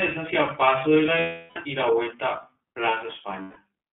es hacia Paso de la y la vuelta Plaza España.